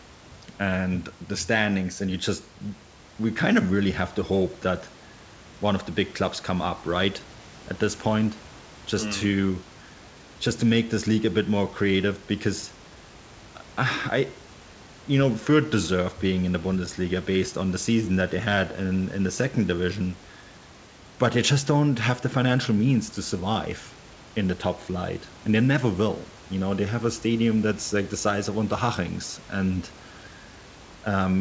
and the standings, and you just we kind of really have to hope that one of the big clubs come up right at this point, just mm. to just to make this league a bit more creative because I you know, Fürth deserved being in the Bundesliga based on the season that they had in, in the second division, but they just don't have the financial means to survive in the top flight, and they never will. You know, they have a stadium that's like the size of Unterhachings and um,